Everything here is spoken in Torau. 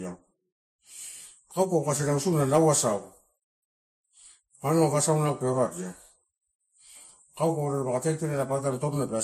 Kauko kasi isuna na lauasau, anua aga asaunala logo pe orudia. Kauko nalo taupe teterea toruna pe